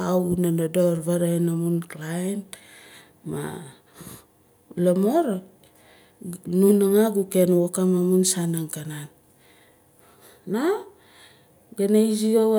how guna dodor vaving amun client maah lamur nu nangaa nuna wokim amun saa ankanan na gana izi xo